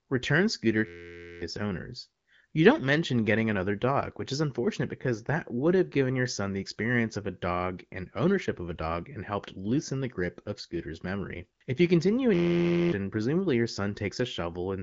return Scooter previous owners. You don't mention getting another dog, which is unfortunate because that would have given your son the experience of a dog and ownership of a dog and helped loosen the grip of Scooter's memory. If you continue in deception, presumably your son takes a shovel and